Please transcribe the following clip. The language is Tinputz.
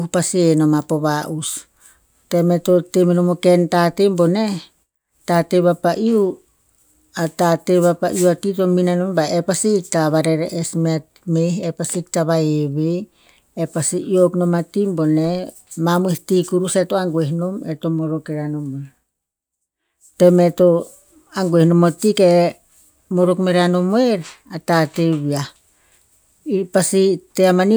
pasi he oa po va'us. Tem e eh to temenom a ken tateh boneh, tateh vapa iuh, a tateh vapa iuh a ti to min enon ba e eh pasi hikta ba rere- es mea meh, e eh pasi ikta va heve. Eh pasi iuh akuh nom a ti boneh, mamoih ti kurus eto angue nom, eto morok me ra oer. Tem eto angue nom o ti ke eh morok merea nom oer, a tateh viah. I pasi teh amani